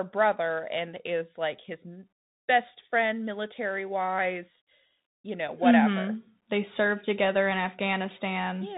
brother and is like his best friend military wise, you know, whatever. Mm-hmm. They served together in Afghanistan.